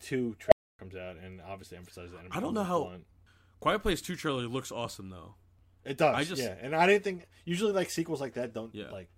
Two trailer comes out and obviously emphasizes. I don't know how blunt. Quiet Place Two trailer looks awesome though. It does. I just, yeah, and I didn't think usually like sequels like that don't yeah. like